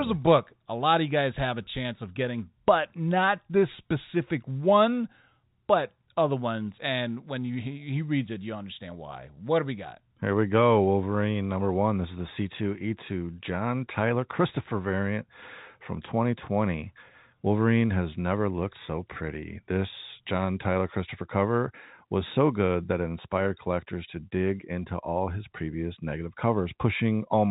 a book. A lot of you guys have a chance of getting, but not this specific one, but other ones. And when you he, he reads it, you understand why. What do we got? Here we go. Wolverine number one. This is the C2E2 John Tyler Christopher variant from 2020. Wolverine has never looked so pretty. This John Tyler Christopher cover was so good that it inspired collectors to dig into all his previous negative covers, pushing